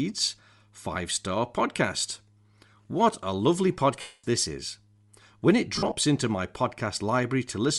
reads Five Star Podcast. What a lovely podcast this is. When it drops into my podcast library to listen